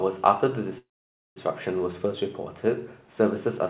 hours after the disruption was first reported services are